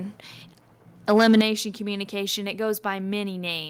elimination communication. It goes by many names,